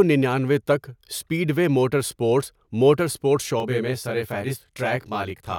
ننانوے تک، speedway motor sports motor sports شعبے میں سرفہرست ٹریک مالک تھا۔